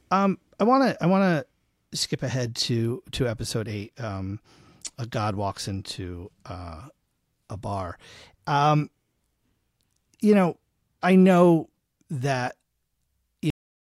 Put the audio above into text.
Um, I want to I want to skip ahead to to episode eight. Um, a god walks into uh, a bar. Um, you know, I know that you